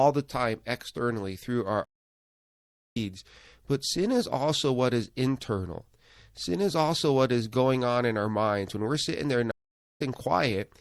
the time externally through our, deeds, but sin is also what is internal. Sin is also what is going on in our minds. When we're sitting there and quiet,